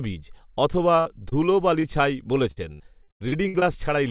অথবা ধুলোবালিছাই বলেছেন ঋডিং গ্লাস ছাড়াই